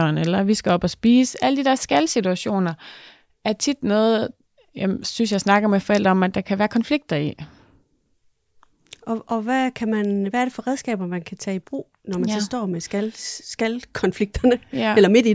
eller vi skal op og spise. Alle de der skal-situationer er tit noget, jeg synes, jeg snakker med forældre om, at der kan være konflikter i. Og, og hvad, kan man, hvad er det for redskaber, man kan tage i brug? når man ja. så står med skal, skal konflikterne, ja. eller midt i